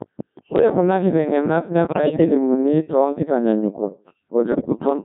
Ore kuna kiteng'enat nenare nelimuni toonkitanyanyukot oo tenguton